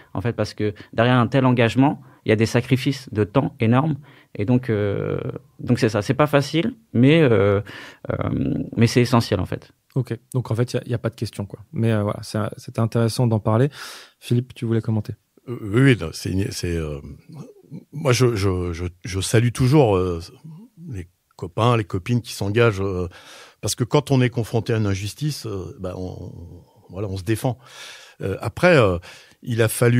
en fait parce que derrière un tel engagement, il y a des sacrifices de temps énormes. Et donc, euh, donc c'est ça. C'est pas facile, mais mais c'est essentiel en fait. Ok, donc en fait, il n'y a, pas de question. Quoi. Mais euh, voilà, c'était intéressant d'en parler. Philippe, tu voulais commenter euh, Oui, c'est. Euh, moi, je, je, je, je, salue toujours les copains, les copines qui s'engagent. parce que quand on est confronté à une injustice, bah on, voilà, on se défend. après, il a fallu